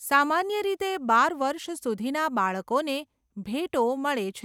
સામાન્ય રીતે, બાર વર્ષ સુધીના બાળકોને ભેટો મળે